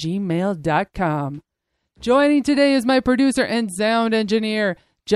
gmail.com. Joining today is my producer and sound engineer.